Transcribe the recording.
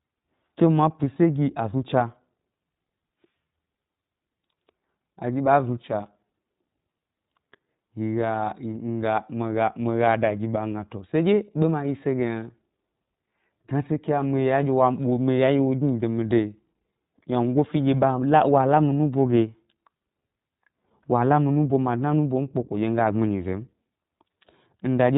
ke ma pise gi a znucha, a zhi ɓa znucha, yi ya yi mi ga mi ga ya da gi ɓa mi gna to seɗye ʻɓe ma yi se ge yna, gnasekya mi ʻya ɗye wa ɓo mi ʻya ɗye wo gni de mi ʻda yi, wyangofe nɗye ɓa m la, wa la mi nubo ge wa la mi nubo ma dna é nubo mi kpeko ɗye mi ga gbmi nyize m, mi ʻda ɗye